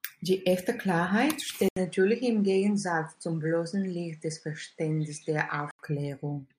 Die "echte Klarheit" steht natürlich im Gegensatz zum bloßen Licht des Verstandes der Aufklärung.